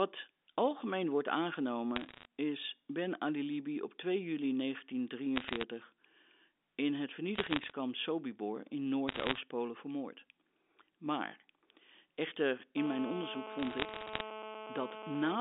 Wat algemeen wordt aangenomen is Ben Ali Libi op 2 juli 1943 in het vernietigingskamp Sobibor in Noordoost-Polen vermoord. Maar, echter, in mijn onderzoek vond ik dat na